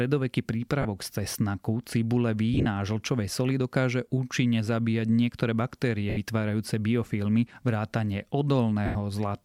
stredoveký prípravok z cesnaku, cibule, vína a žlčovej soli dokáže účinne zabíjať niektoré baktérie vytvárajúce biofilmy vrátane odolného zlatého